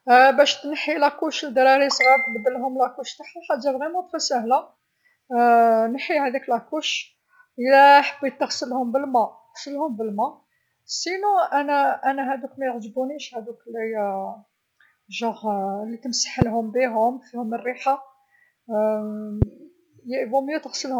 باش تنحي حفاضه دراري صغار تبدللهم حاجه صح بزاف ساهله، نحي هاذيك الحفاضه، يلا حبيت تغسلهم بالما غسلهم بالما، و لا أنا أنا هاذوك ميعجبونيش هاذوك لي كشغل لتمسحلهم بيهم فيهم الريحه من الأحسن تغسلهم